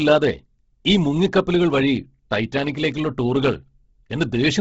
ഇല്ലാതെ ഈ മുങ്ങിക്കപ്പലുകൾ വഴി ടൈറ്റാനിക്കിലേക്കുള്ള ടൂറുകൾ എന്നെ ദേഷ്യം